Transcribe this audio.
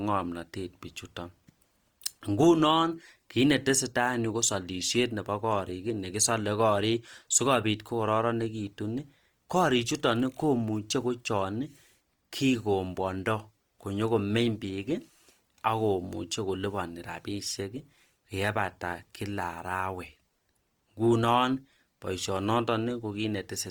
ngomnotet bichujton, ngunon kiit netesetai en yujtonko solishet nebo koriik negisole koriik sigobiit kogororegitun ii, koriik chuton iih komuche kochon kigomoondoo konyogon=meny biik iih ak komuche konyogoluboni rabishek yeibata kila araweet, ngunon boishonoton ko kiit netesetai